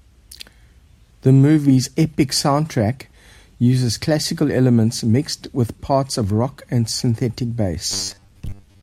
The movie's epic soundtrack uses classical elements mixed with parts of rock and synthetic bass.